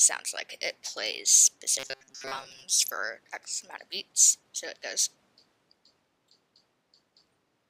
sounds like. It plays specific drums for X amount of beats. So it goes.